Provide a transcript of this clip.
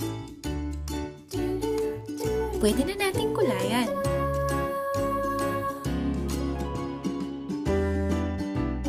pwede na nating kulayan.